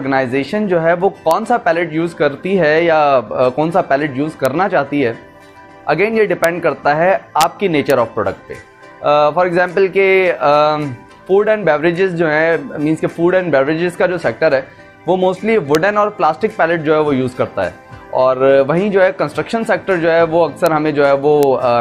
organisation जो है वो कौन सा पैलेट यूज़ करती है या कौन सा पैलेट यूज़ करना चाहती है अगेन ये डिपेंड करता है आपकी नेचर ऑफ प्रोडक्ट पे फॉर एग्ज़ाम्पल के फूड एंड बेवरेजेस जो है मींस के फूड एंड बेवरेजेस का जो सेक्टर है वो मोस्टली वुडन और प्लास्टिक पैलेट जो है वो यूज़ करता है और वहीं जो है कंस्ट्रक्शन सेक्टर जो है वो अक्सर हमें जो है वो